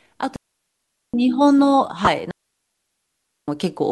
あと、日本の、はい、なも結構